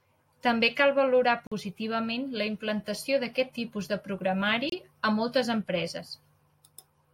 També cal valorar positivament la implantació d'aquest tipus de programari a moltes empreses.